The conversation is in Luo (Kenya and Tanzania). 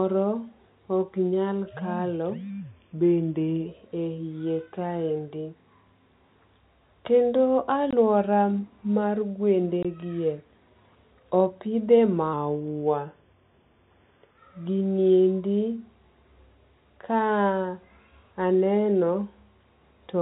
oknyal kalo bende e iye kaendi. Kendo alwora mar gwendegie opidhe maua, giniendi ka aneno to